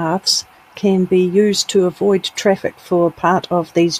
paths can be used to avoid traffic for part of these